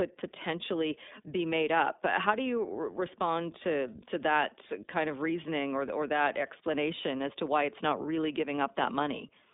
could potentially be made up. How do you r- respond to to that kind of reasoning or or that explanation as to why it's not really giving up that money?